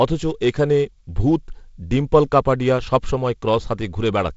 অথচ এখানে ভূত ডিম্পল কাপাডিয়া সব সময় ক্রস হাতে ঘুরে বেড়াচ্ছে